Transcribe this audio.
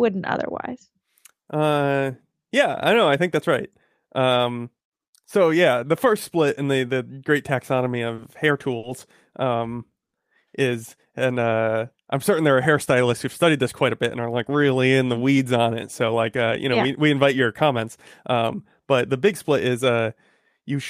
wouldn't otherwise. Uh, yeah, I know. I think that's right. Um, so yeah, the first split in the the great taxonomy of hair tools um, is, and uh, I'm certain there are hairstylists who've studied this quite a bit and are like really in the weeds on it. So like, uh, you know, yeah. we we invite your comments. Um, but the big split is, uh, you